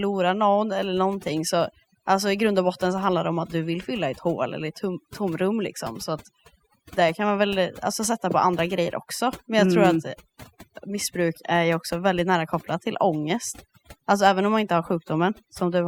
förlorar någon eller någonting. Så, alltså i grund och botten så handlar det om att du vill fylla ett hål eller ett tom, tomrum liksom. Så att där kan man väl alltså, sätta på andra grejer också. Men jag tror mm. att missbruk är ju också väldigt nära kopplat till ångest. Alltså även om man inte har sjukdomen som du